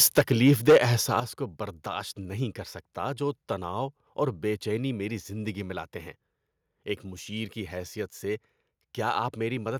تکلیف دہ احساس کو برداشت نہیں کر سکتا جو تناؤ اور بے چینی میری زندگی میں لاتے ہیں۔ ایک مشیر کی حیثیت سے، کیا آپ میری مدد